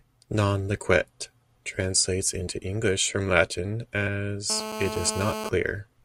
"Non liquet" translates into English from Latin as "it is not clear.